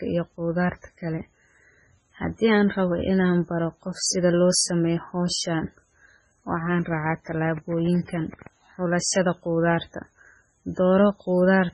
iyo qudaarta kale hadii aan rabo inaa baro qof howshan sida loosameeyo waxaan raaca talaabooyinkan xulashada qudaarta dooro qudaar